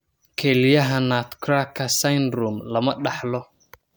Kelyaha nutcracker syndrome lama dhaxlo.